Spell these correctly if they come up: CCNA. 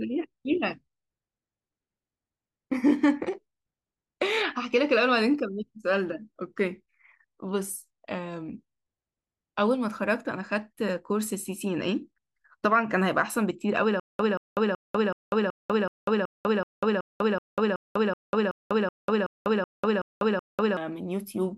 خليني احكي لك هحكي لك الاول وبعدين كملت السؤال ده اوكي بص آم، اول ما اتخرجت انا خدت كورس سي سي ان اي طبعا كان هيبقى احسن بكتير قوي لو آه، من يوتيوب